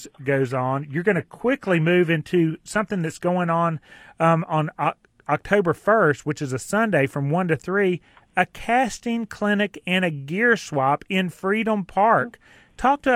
goes on, you're going to quickly move into something that's going on um, on o- October 1st, which is a Sunday from 1 to 3, a casting clinic and a gear swap in Freedom Park. Talk to